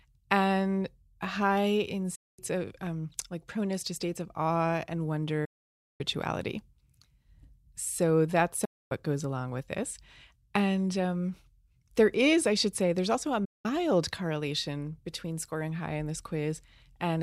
And high in states of um, like proneness to states of awe and wonder spirituality. So that's some what goes along with this. And um, there is, I should say, there's also a mild correlation between scoring high in this quiz and